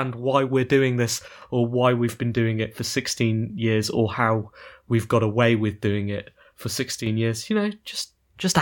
why we're doing this or why we've been doing it for 16 years or how we've got away with doing it for 16 years, you know, just just